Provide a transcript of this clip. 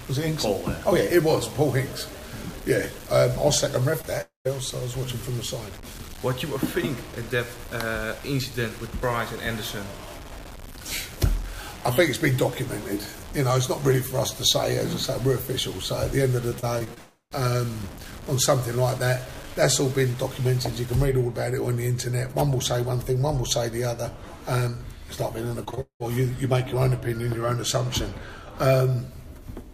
it? Was it Hinks? Paul, yeah. Oh yeah, it was Paul Hinks. Yeah, um, I was second ref that actually, so I was watching from the side. What you think of that uh, incident with Price and Anderson? I think it's been documented. You know, it's not really for us to say. As I say, we're officials. So at the end of the day, um, on something like that, that's all been documented. You can read all about it on the internet. One will say one thing, one will say the other. Um, it's not been in a court of law. You, you make your own opinion, your own assumption. Um,